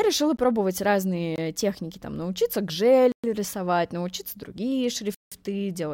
решила пробовать разные техники, там, научиться гжель рисовать, научиться другие шрифты делать,